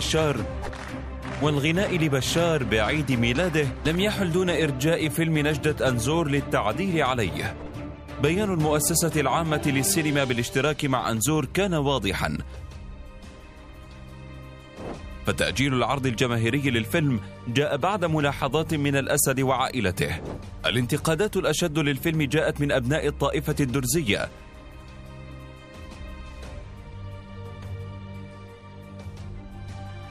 بشار والغناء لبشار بعيد ميلاده لم يحل دون إرجاء فيلم نجدة أنزور للتعديل عليه بيان المؤسسة العامة للسينما بالاشتراك مع أنزور كان واضحاً فتأجيل العرض الجماهيري للفيلم جاء بعد ملاحظات من الأسد وعائلته. الانتقادات الأشد للفيلم جاءت من أبناء الطائفة الدرزية